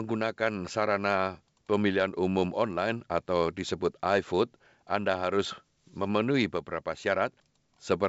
menggunakan sarana pemilihan umum online atau disebut iVote, Anda harus memenuhi beberapa syarat seperti